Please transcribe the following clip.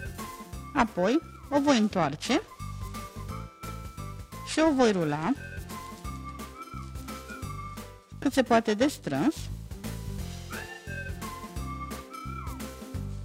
Apoi o voi întoarce și o voi rula cât se poate de strâns.